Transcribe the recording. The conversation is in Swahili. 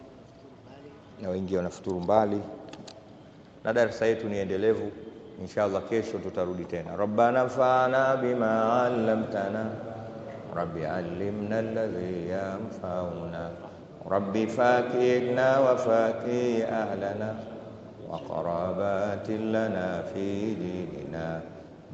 na wengi wanafuturu mbali, na darasa yetu ni endelevu. insha Allah kesho tutarudi tena. Rabbana fa'ana bima 'allamtana Rabbi 'allimna alladhi yanfa'una Rabbi fakihna wa fakih ahlana wa qarabatin lana fi dinina